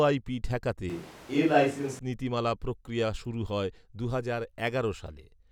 VoIP ঠেকাতে এ licence নীতিমালা প্রক্রিয়া শুরু হয় দুহাজার এগারো সালে